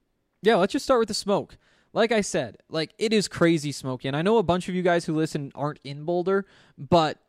yeah, let's just start with the smoke. Like I said, like it is crazy smoky, and I know a bunch of you guys who listen aren't in Boulder, but